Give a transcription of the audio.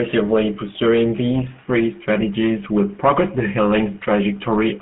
Aggressively pursuing these three strategies will progress the healing trajectory